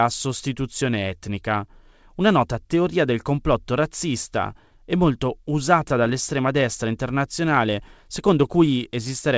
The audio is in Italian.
la sostituzione etnica, una nota teoria del complotto razzista e molto usata dall'estrema destra internazionale, secondo cui esisterebbe